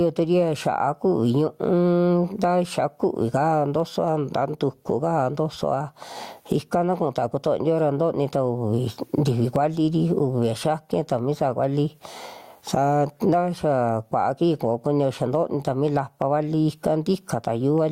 koyoturia xia'a kuvi ñú'u, ntaa xiaa kuvi'ka ntosoa nta'a tuukuka ntosoa, ika na kuu tao kutonio ra ntooni ta uvi tifi valiri, uviaa xakiata mi sa'a vali, sa taa xia kua'a kiji koo kunio xa ntoni ta mi lapa vali'ka ntik taa yu'u